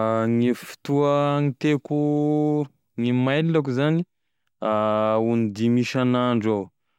Gne fotoa hagniteko gne mailako zany ondimy isan'andro eo avao,